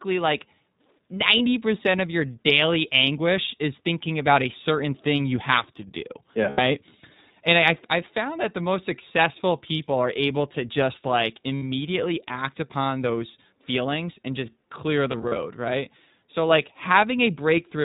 like 90% of your daily anguish is thinking about a certain thing you have to do, yeah. right? And I I found that the most successful people are able to just like immediately act upon those feelings and just clear the road, right? So like having a breakthrough